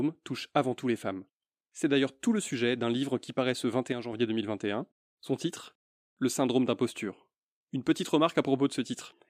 touche avant tout les femmes. C'est d'ailleurs tout le sujet d'un livre qui paraît ce 21 janvier 2021. Son titre Le syndrome d'imposture. Une petite remarque à propos de ce titre.